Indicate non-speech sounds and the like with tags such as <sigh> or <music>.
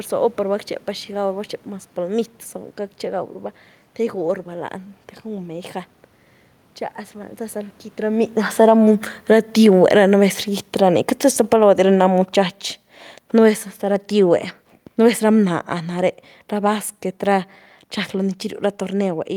rzob paravá, gac che’pa zhi gaw raba, maz palomit gac che’ gaw ra’ba te gigwy raba lany, te gun mexy gan, rchiglaz sa lo kit ra raba lany, zaz sa lo kit ra miny hasta ra <unintelligible> ra tiwe’ ra nu’ vez rgith rany, cath hasta pa’ hasta pa loh dy´ra nina muchach, nu’ vez hasta ra tiwe’, nu’ vez ra bnah nare’, ra básquet ra, chi rac loo nii, chi ryu ra tornewe gui ra,